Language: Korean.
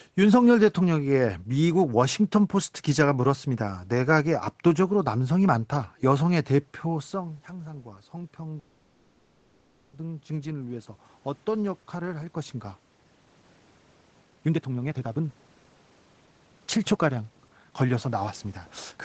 윤석열 대통령에게 미국 워싱턴 포스트 기자가 물었습니다. 내각에 압도적으로 남성이 많다. 여성의 대표성 향상과 성평등 증진을 위해서 어떤 역할을 할 것인가? 윤 대통령의 대답은 7초가량 걸려서 나왔습니다. 그